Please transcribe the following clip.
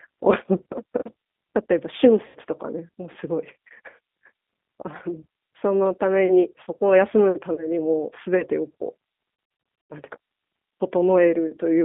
例えば春節とかね、もうすごい そのために、そこを休むためにもうすべてをこう、なんていうか、整えるとい